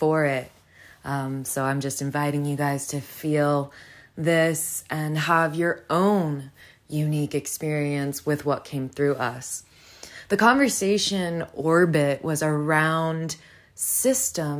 for it. Um, so I'm just inviting you guys to feel this and have your own unique experience with what came through us. The conversation orbit was around systems